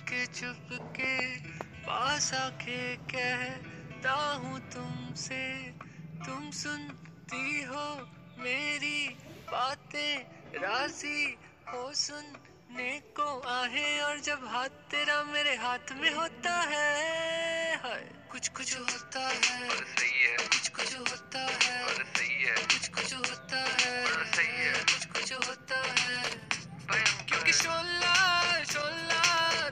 चुपके पास आके कहता हूँ तुमसे तुम सुनती हो मेरी बातें राजी हो सुनने को आहे और जब हाथ तेरा मेरे हाथ में होता है कुछ कुछ होता है